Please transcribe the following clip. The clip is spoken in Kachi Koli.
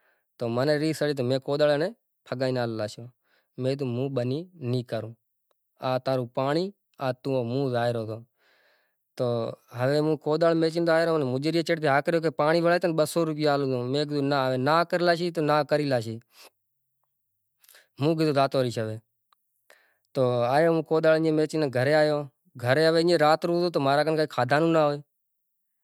ہوتا کہ اتوار رو ڈینہں آوے